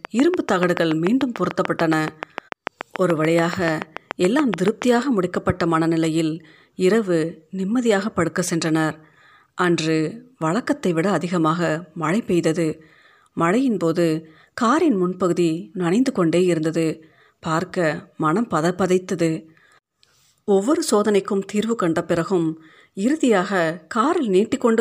இரும்பு தகடுகள் மீண்டும் பொருத்தப்பட்டன ஒரு வழியாக எல்லாம் திருப்தியாக முடிக்கப்பட்ட மனநிலையில் இரவு நிம்மதியாக படுக்க சென்றனர் அன்று வழக்கத்தை விட அதிகமாக மழை பெய்தது மழையின் போது காரின் முன்பகுதி நனைந்து கொண்டே இருந்தது பார்க்க மனம் பதப்பதைத்தது ஒவ்வொரு சோதனைக்கும் தீர்வு கண்ட பிறகும் இறுதியாக காரில் நீட்டிக்கொண்டுள்ள